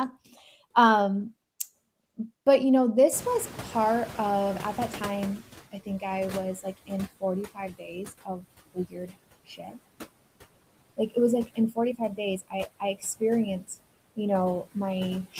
Um, but, you know, this was part of, at that time, I think I was like in 45 days of weird shit. Like it was like in 45 days I I experienced, you know, my